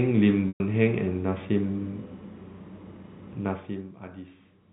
Singh Lim Boon Heng and Nissim Nassim Adis